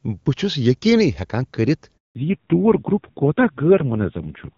بہٕ چھس یقینے ہیکان کٔرِتھ زِ یہ ٹوٗر گرپ کوتاہ غیر منظم چھ۔